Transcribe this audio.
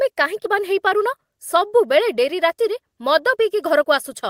କାହିଁକି ଦାୟିତ୍ୱବାନ ହେଇପାରୁନ? ସବୁବେଳେ ଡେରି ରାତିରେ ମଦ ପିଇକି ଘରକୁ ଆସୁଛ ।